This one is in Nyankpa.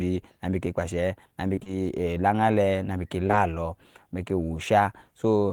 bi na biki kpashe lannalɛ lalɔɔ niki wusha sɔɔ